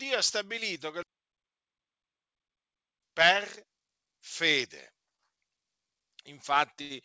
Dio ha stabilito che per fede. Infatti